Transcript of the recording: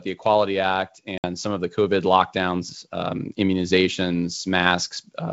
the Equality Act and some of the COVID lockdowns, um, immunizations, masks, uh,